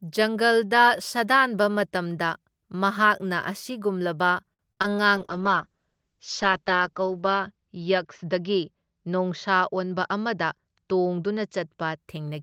ꯖꯪꯒꯜꯗ ꯁꯥꯗꯥꯟꯕ ꯃꯇꯝꯗ ꯃꯍꯥꯛꯅ ꯑꯁꯤꯒꯨꯝꯂꯕ ꯑꯉꯥꯡ ꯑꯃ ꯁꯥꯇ ꯀꯧꯕ ꯌꯛꯁꯗꯒꯤ ꯅꯣꯡꯁꯥ ꯑꯣꯟꯕ ꯑꯃꯗ ꯇꯣꯡꯗꯨꯅ ꯆꯠꯄ ꯊꯦꯡꯅꯈꯤ꯫